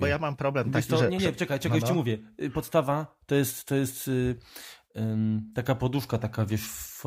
bo ja mam problem taki, to, że... Nie, nie, czekaj, czekaj, no, no. ci mówię. Y, podstawa to jest, to jest y, taka poduszka, taka wiesz, w